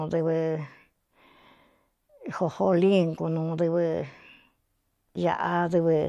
dɨvɨ jojolin kunuu dɨɨꞌadɨvɨ